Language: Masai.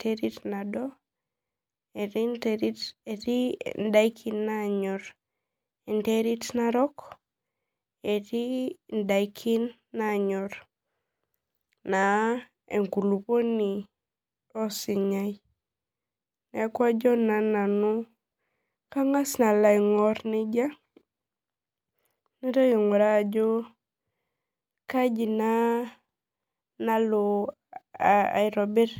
enterit nado netii nanyor enterit narok etii ndakin nanyor naa enkulukuoni osunyai neaku ajo nanu kangas alo aingur nejjia naitoki naingur kai nalo aitobir